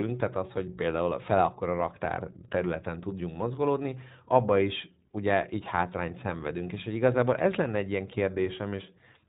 tehát az, hogy például fele akkor a raktár területen tudjunk mozgolódni, abba is ugye így hátrányt szenvedünk, és hogy igazából ez lenne egy ilyen kérdésem, és